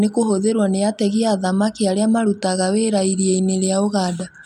nĩ kũhothirwo ni ategi a thamaki aria marũtaga wira iria-ĩni ria Ũganda?